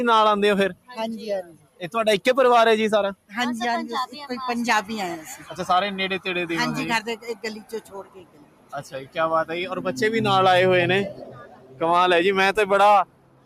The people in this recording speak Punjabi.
ਨਾਲ ਆਉਂਦੇ ਹੋ ਫਿਰ ਹਾਂਜੀ ਹਾਂਜੀ ਇਹ ਤੁਹਾਡਾ ਇੱਕੇ ਪਰਿਵਾਰ ਹੈ ਜੀ ਸਾਰਾ ਹਾਂਜੀ ਹਾਂਜੀ ਕੋਈ ਪੰਜਾਬੀ ਆਏ ਅਸੀਂ ਅੱਛਾ ਸਾਰੇ ਨੇੜੇ ਤੇੜੇ ਦੇ ਹਾਂਜੀ ਘਰ ਦੇ ਇੱਕ ਗਲੀ ਚੋਂ ਛੋੜ ਕੇ ਗਏ ਅੱਛਾ ਜੀ ਕੀ ਬਾਤ ਹੈ ਜੀ ਔਰ ਬੱਚੇ ਵੀ ਨਾਲ ਆਏ ਹੋਏ ਨੇ ਕਮਾਲ ਹੈ ਜੀ ਮੈਂ ਤਾਂ ਬੜਾ